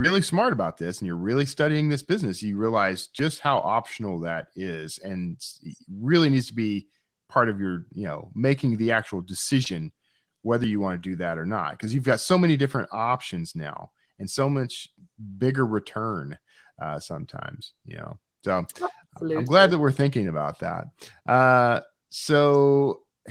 really smart about this and you're really studying this business, you realize just how optional that is, and really needs to be part of your, you know, making the actual decision whether you want to do that or not, because you've got so many different options now and so much bigger return uh, sometimes, you know. So Absolutely. I'm glad that we're thinking about that. Uh, so